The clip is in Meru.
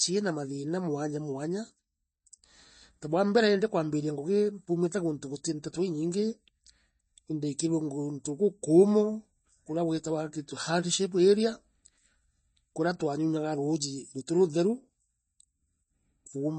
chiina mathiina mwanya mwanya. Ta bwa mberende kwaambiria ngugi mpumite guuntu guti nteto iinyinge, indaikirue guontu guukumu, kura kwitawa into ‘hardship area’ kura twanyunyaga rauji ruti rutheru, kuuma